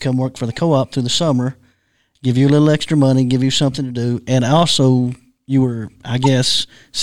come work for the co op through the summer, give you a little extra money, give you something to do, and also you were, I guess, see